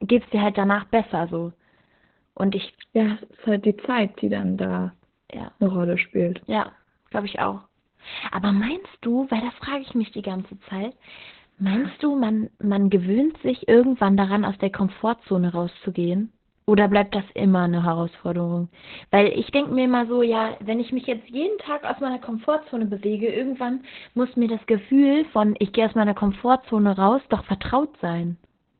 geht es dir halt danach besser so. Und ich. Ja, es ist halt die Zeit, die dann da ja. eine Rolle spielt. Ja, glaube ich auch. Aber meinst du, weil das frage ich mich die ganze Zeit, meinst du, man, man gewöhnt sich irgendwann daran, aus der Komfortzone rauszugehen? Oder bleibt das immer eine Herausforderung? Weil ich denke mir immer so, ja, wenn ich mich jetzt jeden Tag aus meiner Komfortzone bewege, irgendwann muss mir das Gefühl von, ich gehe aus meiner Komfortzone raus, doch vertraut sein.